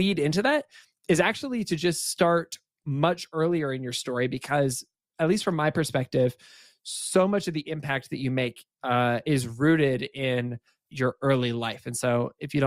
into that is actually to just start much earlier in your story because at least from my perspective, so much of the impact that you make uh, is rooted in your early life. And so if you